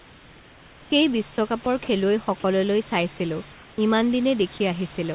সেই বিশ্বকাপৰ খেলুৱৈসকললৈ চাইছিলোঁ ইমানদিনে দেখি আহিছিলোঁ